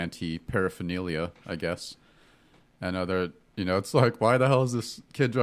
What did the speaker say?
paraphernalia, I guess. And other uh, you know, it's like why the hell is this kid